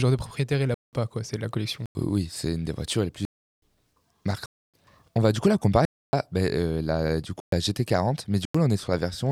genre de propriétaire, il la pas, quoi. C'est de la collection. Euh, oui, c'est une des voitures les plus marquantes. On va du coup la comparer la, ben, euh, la du coup, la GT40, mais du coup, là, on est sur la version,